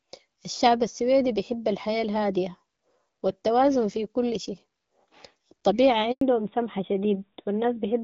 الشعب السويدي بحب الحياة الهادية و التوازن في كل شي، الطبيعة عندهم سمحة شديد و الناس بحبوا